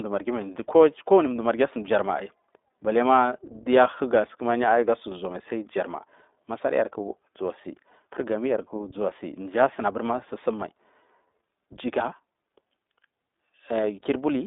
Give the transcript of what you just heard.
mduri marghi mai balaima duyagahu ma su dunya aza masar yarku zuwa si purgami yarku zuwasi ja asuni abur sursum mai jiga, kirbuli